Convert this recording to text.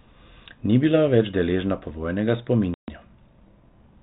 Ni bila več deležna povojnega spominjanja.